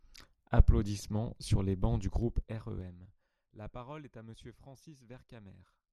(Applaudissements sur les bancs du groupe REM.) La parole est à Monsieur Francis Vercamer.